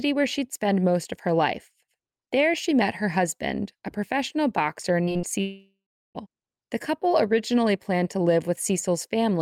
where she'd spend most of her life. There, she met her husband, a professional boxer named Cecil The couple originally planned to live with Cecil's family